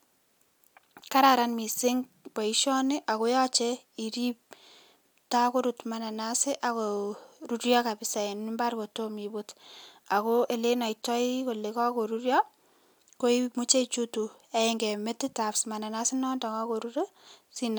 kararan mising boishoni ak ko yoche iriib kotakorut mananas ak ko ruryo kabisaa en imbar kotomo ibut ak ko elenoitoi kolee kokoruryo ko imuche ichutu aeng'e en metitab mananas inoton kokorur sinai